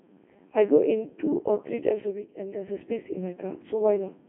I go in two or three times a week and there's space in my car so why not